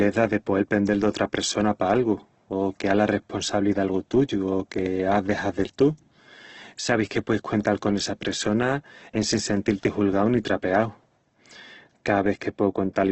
de poel pendel d'otra pressona pa algu o queá-la responsabli d'algu tuyu o que ás de hazel tu. Sabis que pueis cuental con essa pressona en sin sentil-ti julgau ni trapeau. Ca ves que pueu cuentá-li